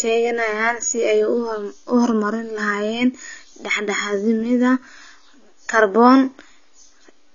shaqaynaya sidii ay u horumarin lahaayeen dhexdhexaadnimada kaarboon